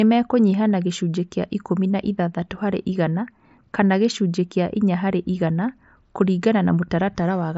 mekũnyiha na gĩcunjĩ kĩa ikũmi na ithathatũ harĩ igana kana gĩcunjĩ kĩa inya harĩ igana, kũringana na mũtaratara wa